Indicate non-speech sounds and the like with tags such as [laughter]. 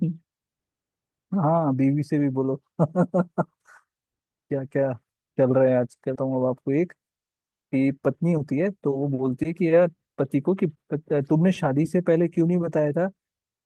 [laughs] हाँ बीवी से भी बोलो [laughs] क्या क्या चल रहा है आजकल हूँ अब आपको एक की पत्नी होती है तो वो बोलती है कि यार पति को कि पत- तुमने शादी से पहले क्यों नहीं बताया था